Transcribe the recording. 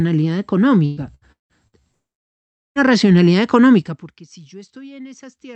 racionalidad económica. una racionalidad económica? Porque si yo estoy en esas